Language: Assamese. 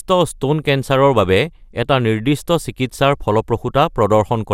স্তন কেন্সাৰৰ বাবে এটা নিৰ্দিষ্ট চিকিৎসাৰ ফলপ্ৰসূতা প্ৰদৰ্শন